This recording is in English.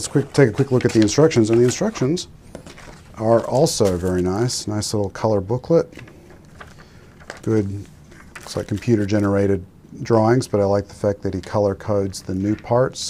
let's quick, take a quick look at the instructions. And the instructions are also very nice. Nice little color booklet. Good, looks like computer generated drawings, but I like the fact that he color codes the new parts so